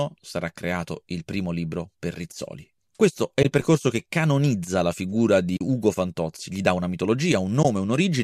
sarà creato il primo libro per Rizzoli. Questo è il percorso che canonizza la figura di Ugo Fantozzi, gli dà una mitologia, un nome, un'origine,